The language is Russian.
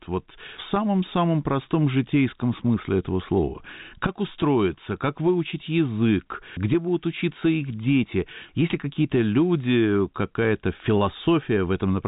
вот в самом-самом простом житейском смысле этого слова. Как устроиться, как выучить язык, где будут учиться их дети, есть ли какие-то люди, какая-то философия в этом